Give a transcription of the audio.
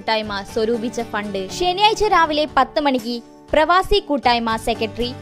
കൂട്ടായ്മ സ്വരൂപിച്ച ഫണ്ട് ശനിയാഴ്ച രാവിലെ പത്ത് മണിക്ക് പ്രവാസി കൂട്ടായ്മ സെക്രട്ടറി